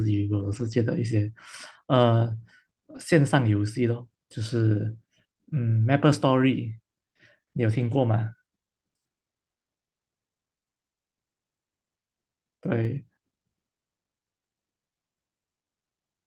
于《我的世界》的一些呃线上游戏咯，就是嗯，Maple Story，你有听过吗？对，